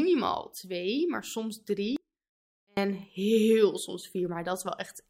minimaal twee, maar soms drie. En heel soms vier, maar dat is wel echt